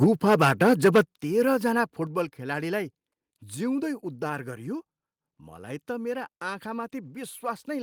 गुफाबाट जब तेह्रजना फुटबल खेलाडीलाई जिउँदै उद्धार गरियो मलाई त मेरा आँखामाथि विश्वास नै